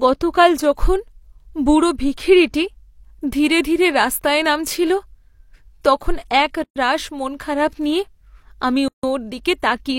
গতকাল যখন বুড়ো ভিখিরিটি ধীরে ধীরে রাস্তায় নামছিল তখন একরাশ মনখারাপ নিয়ে আমি ওর দিকে তাকিয়ে